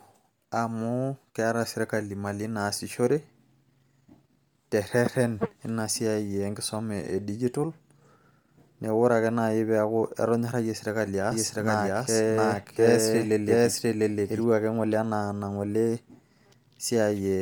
Amu keeta sirkali imali naasishore, terrerren inasiai enkisuma edijitol, neeku ore ake nai peeku etonyorrayie sirkali aas, na keas teleleki. Etiu ake ng'ole enaa enang'ole siai